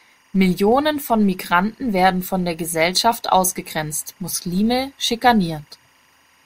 Millionen von Migranten werden von der Gesellschaft ausgegrenzt, Muslime schikaniert.